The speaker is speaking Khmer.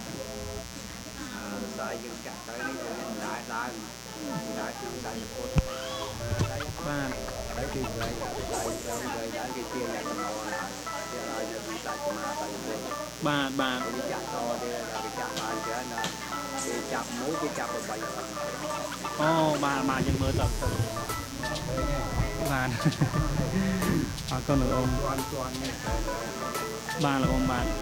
វារសាយយើងចាក់ទៅនេះវាមានដែរដើមដែរក្នុងសាយពុទ្ធបាទហើយគេវាយរសាយត្រង់វាយដែរគេទៀងតែសំឡងឡើយទៀងឲ្យនៅពីសាច់មាសាយពុទ្ធបាទបាទគេចាក់តទេដល់គេចាក់បានច្រើនដល់គេចាប់មួយគេចាប់8អស់អូបាទបាទយើងមើលតទៅបាទអរគុណលោកអ៊ំបាទលោកអ៊ំបាទ